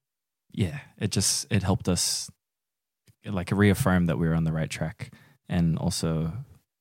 yeah it just it helped us like reaffirm that we were on the right track and also